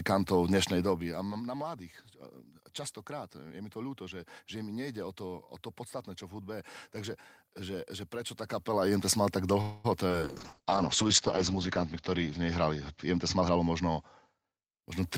muzikantov dnešnej doby a na mladých. Častokrát je mi to ľúto, že, že mi nejde o to, o to podstatné, čo v hudbe je. Takže že, že prečo tá kapela IMT Smal tak dlho, to je... Áno, súvisí to aj s muzikantmi, ktorí v nej hrali. IMT Smal hralo možno, možno